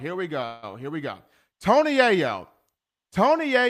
Here we go. Here we go. Tony Ayo. Tony